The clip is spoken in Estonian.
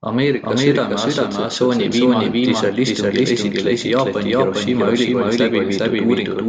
Ameerika südameassotsiatsiooni viimatisel istungil esitleti Jaapani Hiroshima ülikoolis läbi viidud